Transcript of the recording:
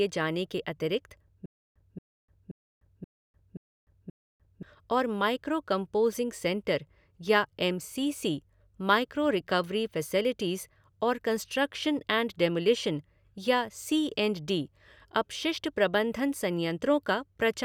जाने के अतिरिक्त, और माइक्रो कंपोज़िंग सेंटर या M C C, micro recovery facilities और कंसट्रक्शन एंड डिमोलिशन या सी एंड डी, अपशिष्ट प्रबंधन संयंत्रों का